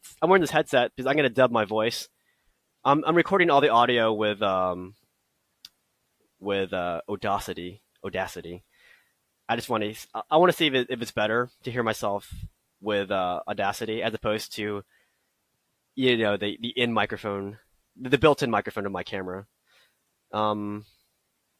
I'm wearing this headset because I'm gonna dub my voice I'm I'm recording all the audio with um with uh, Audacity. Audacity. I just want to I want to see if it, if it's better to hear myself with uh, Audacity as opposed to you know the the in microphone the built-in microphone of my camera. Um,